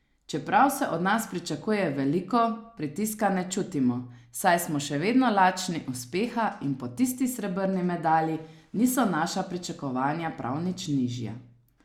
Čeprav se od nas pričakuje veliko, pritiska ne čutimo, saj smo še vedno lačni uspeha in po tisti srebrni medalji niso naša pričakovanja prav nič nižja.